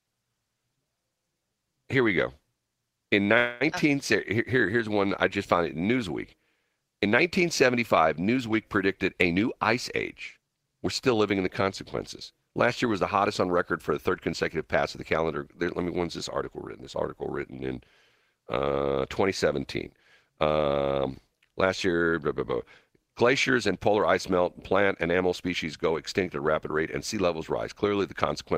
Here we go. In uh. 19 uh, here, here's one I just found it in Newsweek. In 1975, Newsweek predicted a new ice age. We're still living in the consequences. Last year was the hottest on record for the third consecutive pass of the calendar. There, let me. When's this article written? This article written in uh, 2017. Um, last year, blah, blah, blah. Glaciers and polar ice melt, plant and animal species go extinct at a rapid rate, and sea levels rise. Clearly, the consequences